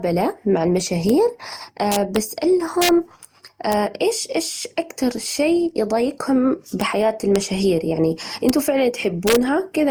مع المشاهير، بسألهم إيش إيش أكثر شيء يضايقهم بحياة المشاهير؟ يعني أنتو فعلاً تحبونها كده؟